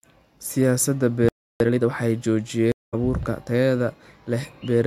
Siyaasadaha beeralayda waxay xoojiyaan abuurka tayada leh ee